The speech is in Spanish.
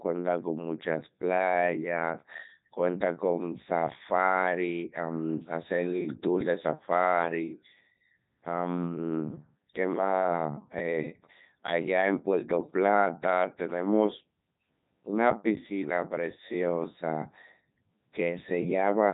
cuenta con muchas playas, cuenta con safari, am, hacer el tour de safari. am, ¿qué más? Eh, allá en Puerto Plata tenemos una piscina preciosa que se llama